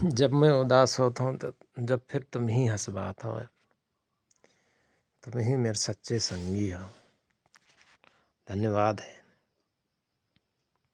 जव मय उदास ह‍ोत हओत जव फिर तुमहि हसवात हओ । तुमहि मिर सच्चे संगी हओ । धन्यवाद हय ।